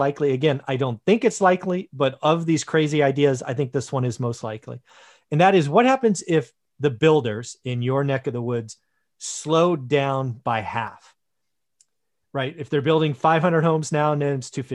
likely. Again, I don't think it's likely, but of these crazy ideas, I think this one is most likely. And that is what happens if the builders in your neck of the woods slowed down by half. Right? If they're building 500 homes now, then it's 250.